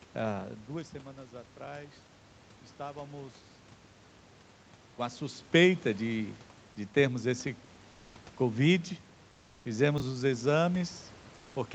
ah, duas semanas atrás, estávamos com a suspeita de, de termos esse Covid, fizemos os exames, porque